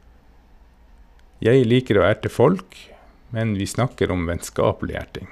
Jeg liker å erte folk, men vi snakker om vennskapelig erting.